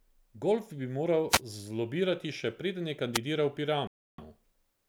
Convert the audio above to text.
Golf bi moral zlobirati še preden je kandidiral v Piranu.